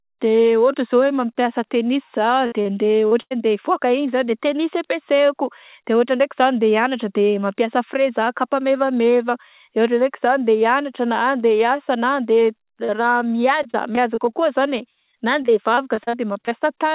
de ôhatra zao hoe mampiasa tenisy zaho de andeha ôhatra hoe andeha ivaoka igny za de tenisy ampesaiko de ôhatra ndraiky za andeha iagnatra de mampiasa freza kapa mevameva na ôhatra ndraiky za andeha iagnatra na andeha iasa na raha andeha mihaja mihaja kokoa zany e, na andeha ivavaka za de mampiasa